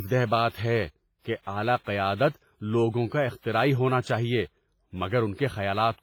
دہ بات ہے کہ اعلی قیادت لوگوں کا اختراعی ہونا چاہے مگر ان کے خیالات